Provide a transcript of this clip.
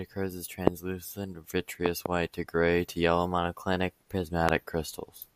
occurs as translucent, vitreous white to grey to yellow monoclinic prismatic crystals.